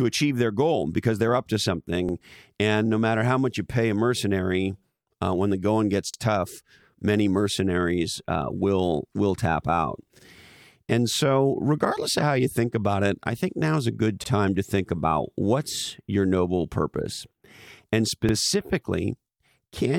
achieve their goal because they're up to something. And no matter how much you pay a mercenary, uh, when the going gets tough, many mercenaries uh, will will tap out. And so, regardless of how you think about it, I think now is a good time to think about what's your noble purpose, and specifically, can